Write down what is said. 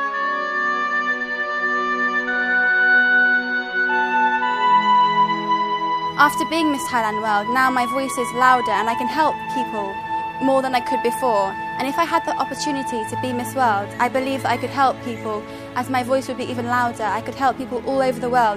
After being Miss Thailand World, now my voice is louder and I can help people more than I could before. And if I had the opportunity to be Miss World, I believe that I could help people as my voice would be even louder. I could help people all over the world,